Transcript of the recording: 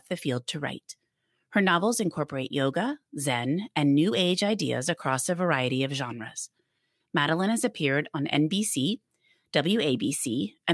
the field to write. Her novels incorporate yoga, Zen, and New Age ideas across a variety of genres. Madeleine has appeared on NBC, WABC, and